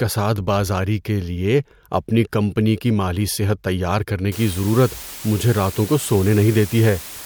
کساد بازاری کے لیے اپنی کمپنی کی مالی صحت تیار کرنے کی ضرورت مجھے راتوں کو سونے نہیں دیتی ہے۔